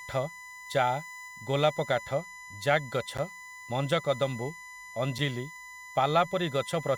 କାଠ, ଚା', ଗୋଲାପକାଠ, ଜ୍ୟାକ୍ ଗଛ, ମଞ୍ଜକଦମ୍ବୁ, ଅଞ୍ଜିଲି, ପାଲା ପରି ଗଛ